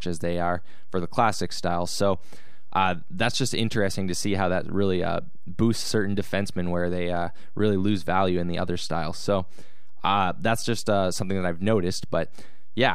as they are for the classic style. So. Uh, that's just interesting to see how that really uh, boosts certain defensemen where they uh, really lose value in the other style. So uh, that's just uh, something that I've noticed. But yeah,